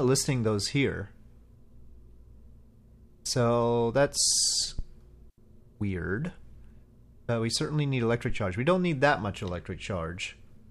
listing those here. So that's weird. But we certainly need electric charge. We don't need that much electric charge.